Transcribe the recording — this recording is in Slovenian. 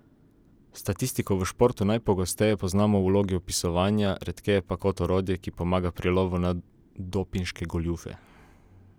Statistiko v športu najpogosteje poznamo v vlogi opisovanja, redkeje pa kot orodje, ki pomaga pri lovu na dopinške goljufe.